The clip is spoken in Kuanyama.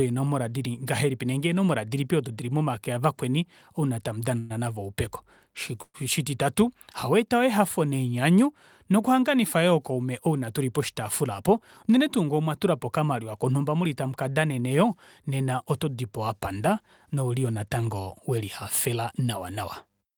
eenomola dili ngahelipi ile eenomola dilipi odo dili momake avakweni ouna tamudana navo oupeko oshititati ohaveeta yoo ehafo nenyanyu noku hanganifa yoo ookaume ngenge tuli poshitaafula aapo unene tuu ngenge omwa tulapo okamaliwa konumba muli tamukadanene yoo nena otodipo wapanda nouli yoo natango welihafela nawa nawa